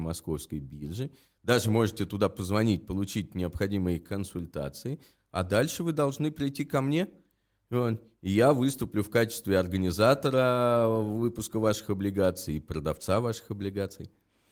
Московской биржи. Даже можете туда позвонить, получить необходимые консультации. А дальше вы должны прийти ко мне. И я выступлю в качестве организатора выпуска ваших облигаций и продавца ваших облигаций.